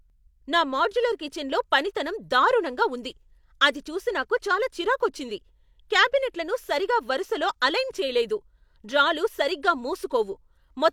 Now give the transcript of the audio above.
నా మాడ్యులర్ కిచెన్లో పనితనం దారుణంగా ఉంది. అది చూసి నాకు చాలా చిరాకొచ్చింది. క్యాబినెట్లను సరిగా వరుసలో అలైన్ చేయలేదు, డ్రాలు సరిగ్గా మూసుకోవు,